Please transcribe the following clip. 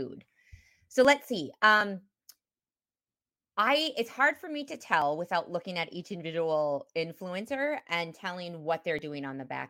food so let's see. Um, I it's hard for me to tell without looking at each individual influencer and telling what they're doing on the back